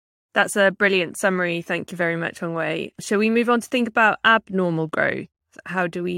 That's a brilliant summary. Thank you very much, Hoong-Wei. Shall we move on to think about abnormal growth? How do we